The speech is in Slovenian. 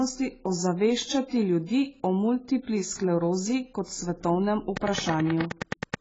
ozaveščati ljudi o multipli sklerozi kot svetovnem vprašanju.